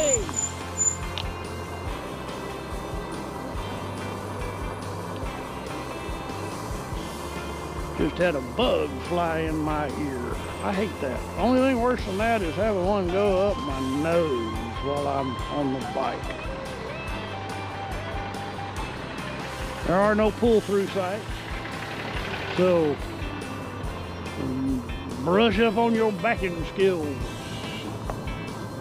Just had a bug fly in my ear. I hate that. Only thing worse than that is having one go up my nose while I'm on the bike. There are no pull-through sites. So brush up on your backing skills.